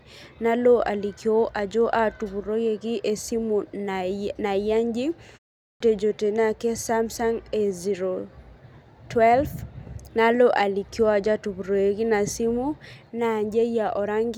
nalo alikio ajo, atupuroyioki esimu nayia ijin. Matejo tenaa kee Samsung A zero twelve nalo aliki ajo atupuroyioki ina simu naa ijin eyia oranki